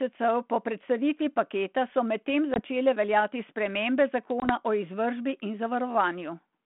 mesecev po predstavitvi paketa so medtem začele veljati spremembe zakona o izvršbi in zavarovanju.